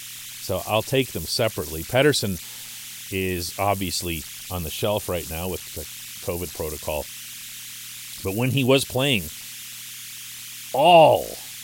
So I'll take them separately. Pettersson is obviously on the shelf right now with the COVID protocol. But when he was playing, all